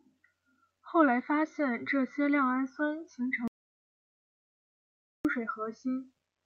后来发现这些亮氨酸形成水核心。